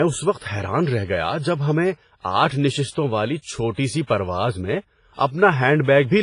اس وقت حیران رہ گیا جب ہمیں آٹھ نشستوں والی چھوٹی سی پرواز میں اپنا ہینڈ بیگ بھی